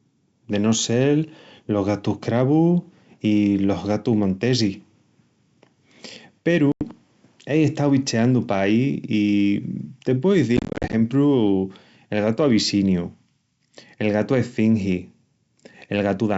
de no sel los gatus cravus i los gatus montesis. Peru ei estau bicheandu paí i te pueu izil por exempru el gatu abissiniu, el gatu esfingi, el gatu